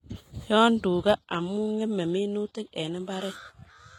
Yon tuga amu ng'emei minutik eng mbaret